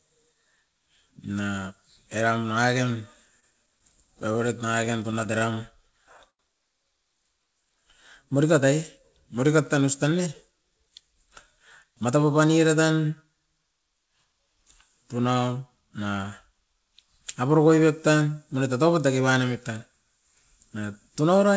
na eram nangaken favret nangaken tunai deran moritat ai, moritat tan aus tan ne matau apan diki tat tan tunau, na oborokoi pep tan mani tatau ko toki panoimit tan. Na tunaurai,